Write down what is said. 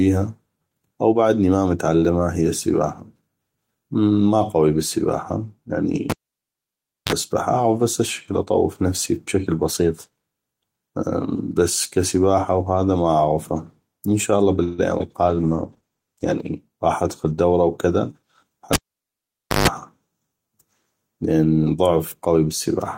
بيها أو بعدني ما متعلمه هيه السباحه ما قوي بالسباحه اسبح اعغف بس هشكل اطوف نفسي بشكل بسيط بس كسباحه والله ما اعغفه ان شاء الله ب الايام القادمة يعني غاح ادخل دوره وكذا حته سباحه يعني ضعف قوي بالسباحه